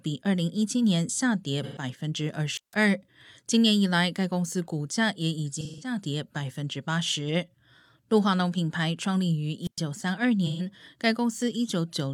比二零一七年下跌百分之二十二。今年以来，该公司股价也已经跌百分之八十。露华农品牌创立于一九三二年，该公司一九九